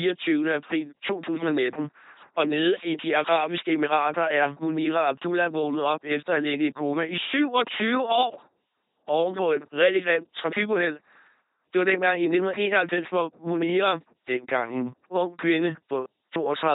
24. april 2019. Og nede i de arabiske emirater er Munira Abdullah vågnet op efter at have ligget i koma i 27 år ovenpå et rigtig grimt trafikuheld. Det var dengang i 1991, hvor Munira, dengang en ung kvinde på 32